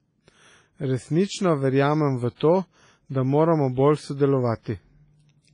Resnično verjamem v to, da moramo bolj sodelovati.